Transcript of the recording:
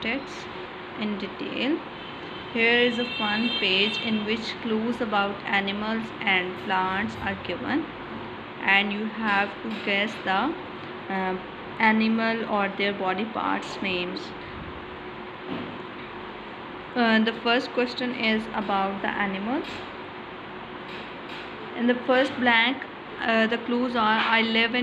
in detail. Here is a fun page in which clues about animals and plants are given, and you have to guess the uh, animal or their body parts names uh, the first question is about the animals in the first blank uh, the clues are I live